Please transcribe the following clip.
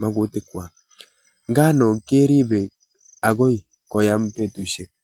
makutik kwak nganok keribe akoi koyam betushek